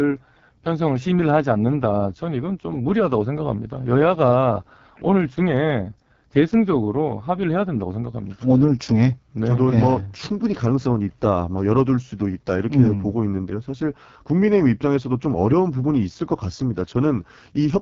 편성을 심의를 하지 않는다. 저는 이건 좀 무리하다고 생각합니다. 여야가 오늘 중에 계승적으로 합의를 해야 된다고 생각합니다. 오늘 중에 네. 저도 네. 뭐 충분히 가능성은 있다, 뭐 열어둘 수도 있다 이렇게 음. 보고 있는데요. 사실 국민의힘 입장에서도 좀 어려운 부분이 있을 것 같습니다. 저는 이